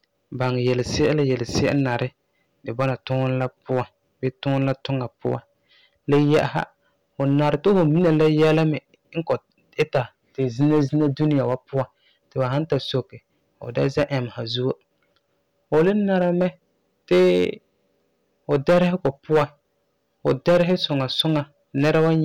baŋɛ yelesi'a la yelesi'a n nari di bɔna tuunɛ la puan bii tuunɛ la tiŋa puan. Le yɛ'ɛsa, fu nari ti fu mina la yɛla me n kɔ'ɔm ita tu zina duniya wa puan, ti ba san ta soke, fu da zɛa ɛmesera zuo. Fu ni nara mɛ ti fu dɛresegɔ puan fu dɛresɛ suŋa suŋa ti nɛra wan